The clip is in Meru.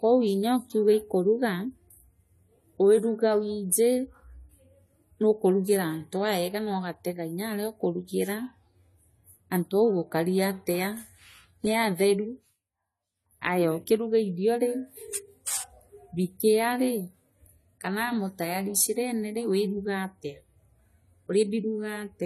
kwoli inyookiugaa ikuruga wiirunga wiji, nuukarugia antu aega noogatega ngaria okurugira anti au gukari atia niatheru aayookiruga ino nii bikiyaa nii kaanaa mutayarisherere nii wiingatia uribiugatia